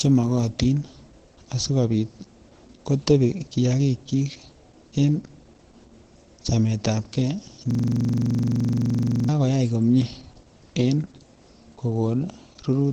Che magotin asikobit kotebi kiagikyik en chameetapgei ak koyai en kogon rurutik